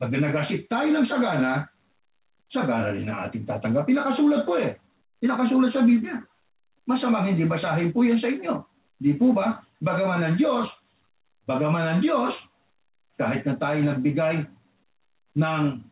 Pag nagasit tayo ng sagana, sagana rin ang ating tatanggap. Pinakasulat po eh. Pinakasulat sa Biblia. Masamang hindi basahin po yan sa inyo. Di po ba? Bagaman ang Diyos, bagaman ang Diyos, kahit na tayo nagbigay ng